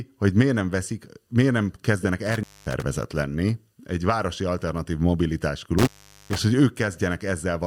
hogy miért nem veszik, miért nem kezdenek ernyőszervezet lenni, egy városi alternatív mobilitás klub, hogy ők kezdjenek ezzel